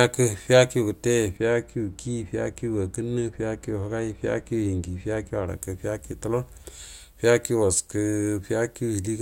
Fiəakə, fiəakə yu gəta fizako kiyi fijakə go akonno fiəakiyi həgay fiəakoyu konjiey fiəa kə həara kə fiəakoyu tulor, fiarkəyu wəaskə, fiəakoya həliegar,